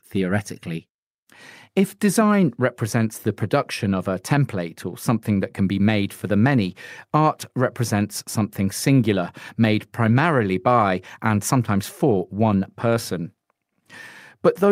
theoretically. If design represents the production of a template or something that can be made for the many, art represents something singular, made primarily by and sometimes for one person. But those